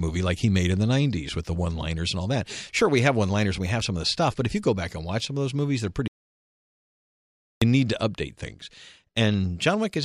movie like he made in the 90s with the one liners and all that. Sure, we have one liners and we have some of the stuff, but if you go back and watch some of those movies, they're pretty need to update things. And John Wick is